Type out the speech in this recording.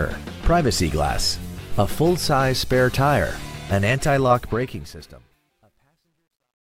privacy glass, a full-size spare tire, an anti-lock braking system, a passenger side